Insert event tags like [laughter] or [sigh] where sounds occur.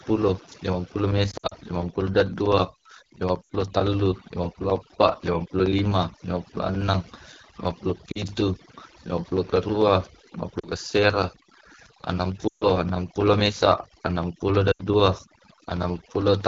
limampulo, limampulo mesa, limampulo dadua, limampulo tellu, limampulo eppa, limampulo lima, limampulo enneng, limampulo pitu, limampulo karua. limampulo kasera, ennengpulo, enngengpilo mesa, enngengpulo dadua, [noise] ennengoulo